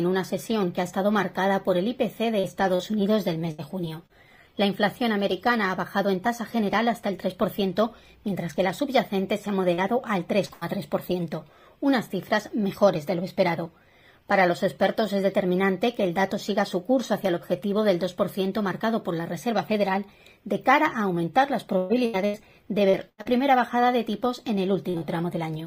una sesión que ha estado marcada por el IPC de Estados Unidos del mes de junio. La inflación americana ha bajado en tasa general hasta el 3%, mientras que la subyacente se ha moderado al 3,3%, unas cifras mejores de lo esperado. Para los expertos es determinante que el dato siga su curso hacia el objetivo del 2% marcado por la Reserva Federal de cara a aumentar las probabilidades de ver la primera bajada de tipos en el último tramo del año.